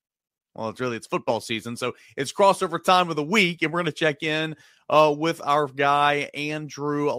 well, it's really it's football season, so it's crossover time of the week, and we're going to check in uh, with our guy Andrew